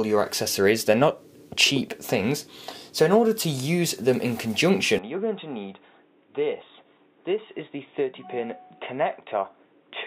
your accessories. They're not cheap things. So in order to use them in conjunction, you're going to need this. This is the 30 pin connector